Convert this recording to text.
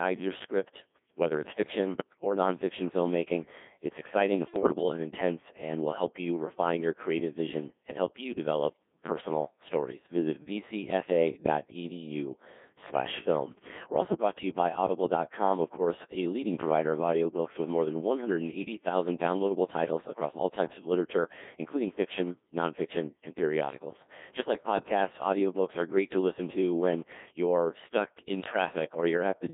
guide your script, whether it's fiction, or nonfiction filmmaking. It's exciting, affordable, and intense, and will help you refine your creative vision and help you develop personal stories. Visit vcfa.edu slash film. We're also brought to you by Audible.com, of course, a leading provider of audiobooks with more than 180,000 downloadable titles across all types of literature, including fiction, nonfiction, and periodicals. Just like podcasts, audiobooks are great to listen to when you're stuck in traffic or you're at the